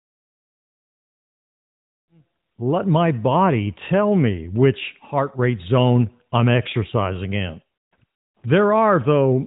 listen to my body and then let my body tell me which heart rate zone I'm exercising in. There are, though,